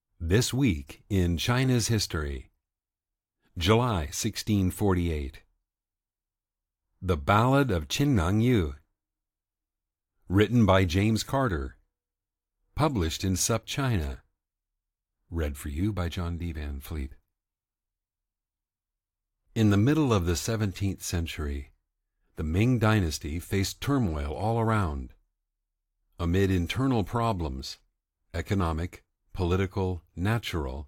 This Week in China's History, July 1648. The Ballad of Qin Liangyu, written by James Carter, published in SupChina, read for you by John D. Van Fleet. In the middle of the 17th century, the Ming dynasty faced turmoil all around. Amid internal problems, economic, political, natural,